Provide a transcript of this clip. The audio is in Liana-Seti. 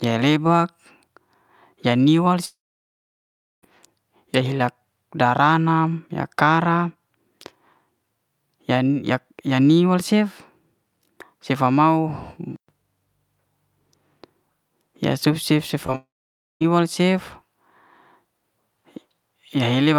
ya lebak ya niuw wal yak hela dara nam yak kara ya ya yal niuw'al cef sefa mau ya su cef sefa niwal sef ya he lebak